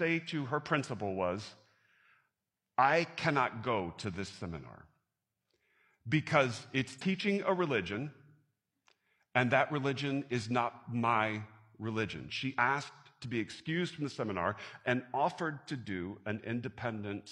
say to her principal was, I cannot go to this seminar because it's teaching a religion, and that religion is not my religion. She asked to be excused from the seminar and offered to do an independent